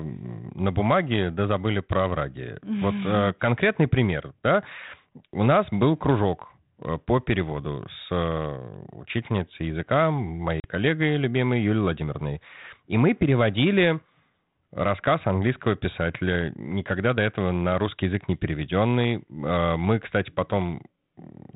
на бумаге, да забыли про враги. Вот э, конкретный пример, да, у нас был кружок э, по переводу с э, учительницей языка, моей коллегой любимой Юлией Владимировной. И мы переводили рассказ английского писателя, никогда до этого на русский язык не переведенный. Э, мы, кстати, потом